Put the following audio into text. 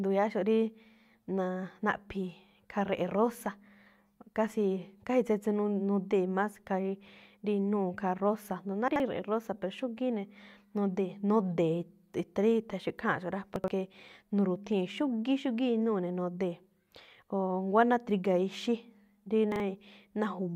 ndu̱ya̱áxo̱ rí naa- naꞌphi̱i̱ khaa re̱ꞌe̱ rosa. Casi, casi tsetse nu- nudee̱ más khaa rí inúu khaa rosa, jndo náá rí re̱ꞌe̱ rosa, per xúgíí ne̱ nodee̱, node̱e̱ itha̱n rí i̱tha̱nxo̱ꞌ ikháanꞌxo̱ꞌ rá, porque nu̱ru̱thii̱n xúgíí, xúgíí inúu̱ ne̱ nodee̱. Oo nguá ná triga̱ ixí, rí na- náa